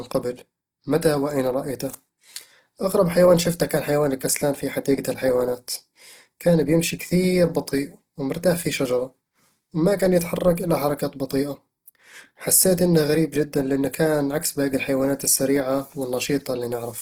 قبل؟ متى وأين رأيته؟ أغرب حيوان شفته كان حيوان الكسلان في حديقة الحيوانات كان بيمشي كثير بطيء ومرتاح في شجرة، وما كان يتحرك إلا بحركات بطيئة حسيت أنه غريب جدًا لأنه كان عكس باقي الحيوانات السريعة والنشيطة اللي